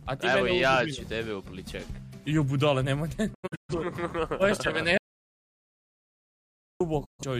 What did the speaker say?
A ti Evo i ja ću tebe u pličak. Ju budale, nemoj, nemoj nemoj, nemoj, me nešto, duboko čovječ